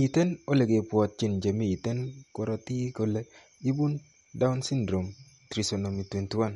Miten ole kibwootyin che miten korotiik kole ibu Down syndrome: Trisomy 21.